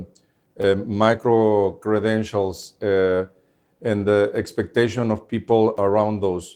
uh, micro credentials uh, and the expectation of people around those.